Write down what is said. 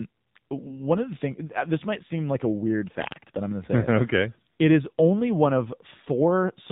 one of the things, uh, this might seem like a weird fact, but I'm going to say it. okay. It is only one of four